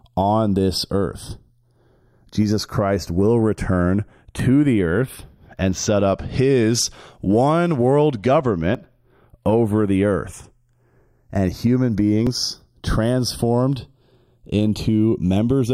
on this earth. Jesus Christ will return to the earth and set up his one world government over the earth. And human beings transformed into members